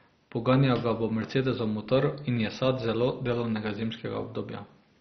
Poganjal ga bo mercedesov motor in je sad zelo delovnega zimskega obdobja.